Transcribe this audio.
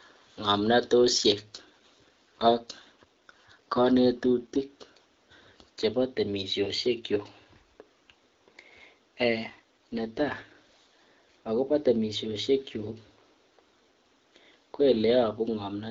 ngomnotosiek ak kanetutik chebo temisiosyekyuk netai akobo temisiosyekyuk ko ole yobu